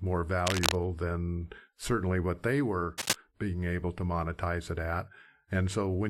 more valuable than certainly what they were being able to monetize it at. And so when